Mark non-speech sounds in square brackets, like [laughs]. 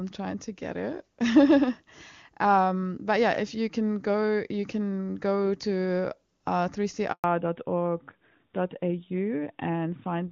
trying to get it. [laughs] um, but yeah, if you can go, you can go to uh, 3cr.org.au and find